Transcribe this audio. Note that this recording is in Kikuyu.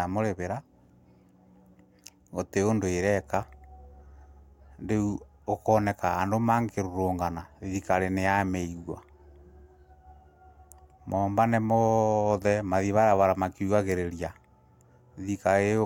mũrĩvĩra gũrirĩ ũndũ ĩreeka, rĩu ũkoneka andũ mangĩrũrũngana thirikari nĩyameigua, moombane moothe mathi bara makiugagĩrĩria, thirikari